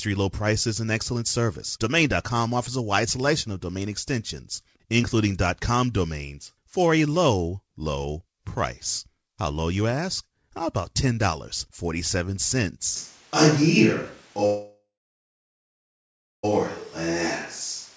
low prices and excellent service. Domain.com offers a wide selection of domain extensions, including .com domains for a low, low price. How low you ask? How about $10.47 a year or less? That's a deal, right? Well, how about this?